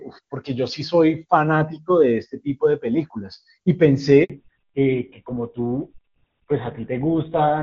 Uf, porque yo sí soy fanático de este tipo de películas y pensé eh, que como tú, pues a ti te gustan